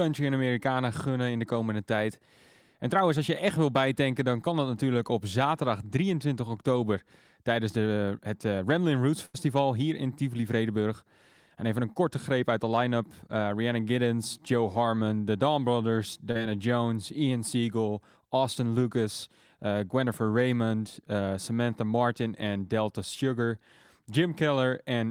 Country en Americana gunnen in de komende tijd. En trouwens, als je echt wil bijtanken, dan kan dat natuurlijk op zaterdag 23 oktober tijdens de, eh, het uh, Ramblin' Roots Festival hier in Tivoli-Vredenburg. En even een korte greep uit de line-up. Rihanna Giddens, Joe Harmon, The Dawn Brothers, Diana Jones, Ian Siegel, Austin Lucas, uh, Raymond, uh, Samantha Martin en Delta Sugar, Jim Keller en